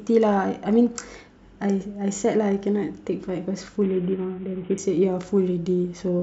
pity lah I mean I I sad lah I cannot take part because full already mah then she said ya full already so